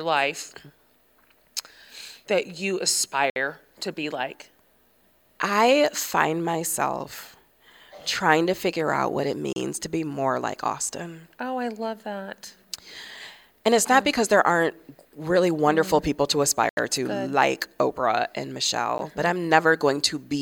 life that you aspire to be like i find myself trying to figure out what it means to be more like austin oh i love that and it's not because there aren't really wonderful mm-hmm. people to aspire to, Good. like Oprah and Michelle, but I'm mm-hmm. never going to